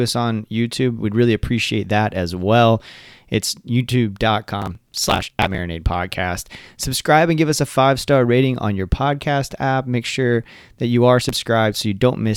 us on YouTube, we'd really appreciate that as well. It's youtube.com slash at marinade podcast subscribe and give us a five star rating on your podcast app make sure that you are subscribed so you don't miss